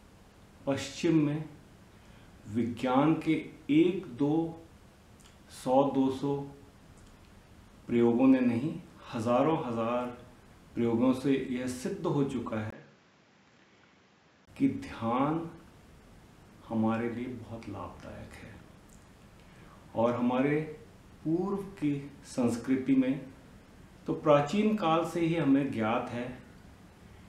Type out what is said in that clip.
पश्चिम में विज्ञान के एक दो सौ दो सौ प्रयोगों ने नहीं हजारों हजार प्रयोगों से यह सिद्ध हो चुका है कि ध्यान हमारे लिए बहुत लाभदायक है और हमारे पूर्व की संस्कृति में तो प्राचीन काल से ही हमें ज्ञात है